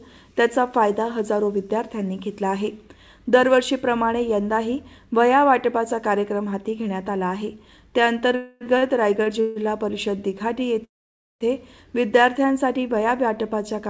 त्याचा फायदा हजारो विद्यार्थ्यांनी घेतला आहे दरवर्षीप्रमाणे यंदाही वया वाटपाचा कार्यक्रम हाती घेण्यात आला आहे त्याअंतर्गत रायगड जिल्हा परिषद दिघाटी येथे विद्यार्थ्यांसाठी वया वाटपाच्या